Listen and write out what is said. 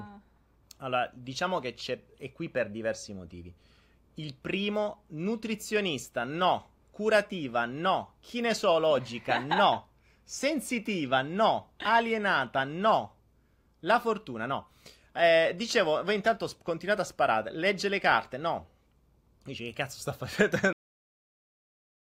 allora, diciamo che c'è, è qui per diversi motivi il primo nutrizionista, no, curativa, no, kinesologica, no, sensitiva, no, alienata, no, la fortuna, no. Eh, dicevo, voi intanto continuate a sparare, legge le carte, no. Dici che cazzo sta facendo?